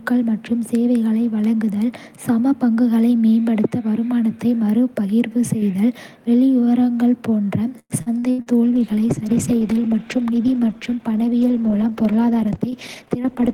மற்றும் சேவைகளை வழங்குதல், சமபங்குகளை மேம்படுத்த வருமானத்தை மறுபகிர்வு செய்தல், வெளிவிவகாரங்கள் போன்ற சந்தை தோல்விகளை சரிசெய்தல் மற்றும் நிதி மற்றும் பணவியல் மூலம் பொருளாதாரத்தை